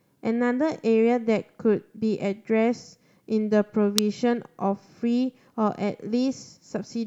another area that could be addressed is the provision of free or at least subsidised